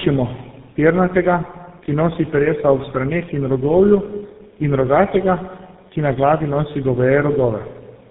pernatega, ki nosi peresa ob straneh in rogovju in rogatega, ki na glavi nosi goveje rogove.